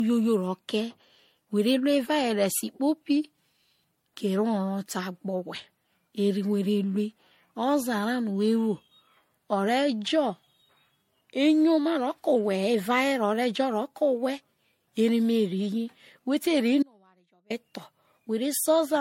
oza ra o re ijo uyoma ro ke owhe he evahere ro ke owhe ere me rri rie who te rri be tho ɛe oza